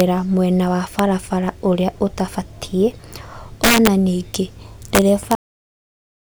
mwena wa barabara ũrĩa ũtabatiĩ. Ona ningĩ, ndereba pause